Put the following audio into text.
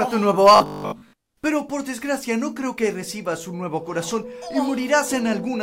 tu nuevo auto! Pero por desgracia no creo que recibas un nuevo corazón y oh. morirás en algunas